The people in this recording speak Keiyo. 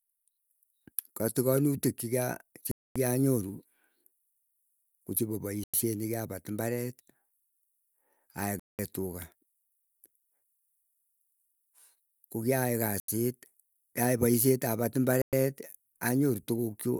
Kotikanutik chegia chegianyoru, kochepo paisyet nekiapat imbaret. Ayage tuga ko kiayai kasit kiay poisyet apat imbaret anyoru tugukchu,